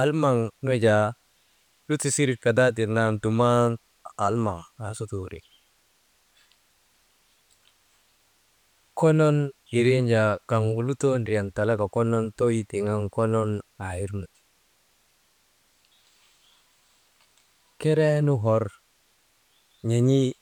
almaŋ wirnu jaa lutisir kadaaden nan dumnan almaŋ aasuta wuri, konon irin jaa kaŋgu lutoo ndriyan talaka konon tuy tiŋ andaka konon aa irnu ti, keree nu hor n̰en̰ii